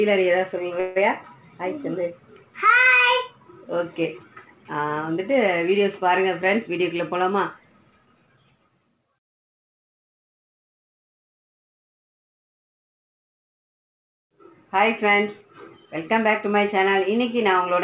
சீலரி ஏதாவது சொல்லுவையா ஹாய் சொல்லு ஹாய் ஓகே வந்துட்டு வீடியோஸ் பாருங்கள் ஃப்ரெண்ட்ஸ் வீடியோக்குள்ளே போகலாமா hi friends welcome back to my channel இன்றைக்கி நான் உங்களோட